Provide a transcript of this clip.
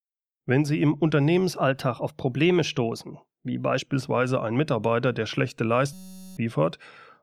Wenn Sie im Unternehmensalltag auf Probleme stoßen, wie beispielsweise ein Mitarbeiter, der schlechte Leistung abliefert,